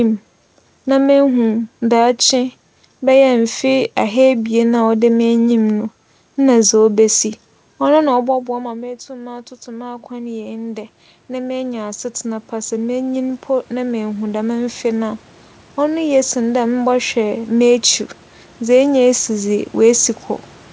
na meehu daakye bɛyɛ mfe aha ebien a ͻda m'enyim no nna dza ͻbesi. ͻno na ͻbͻboa me ma meetum atoto m'akwan yie ndɛ na m'enya asetsena pa sɛ menyin mpo na meehu dɛm mfe na, ͻno ye sen dɛ mobͻhwɛ m'ekyir. Dza enya esi no, woesi kͻ,